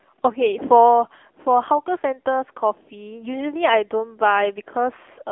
okay for for hawker centres coffee usually I don't buy because